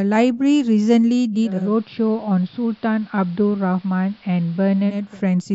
library recently did a roadshow on Sultan Abdul Rahman and Bernard Francis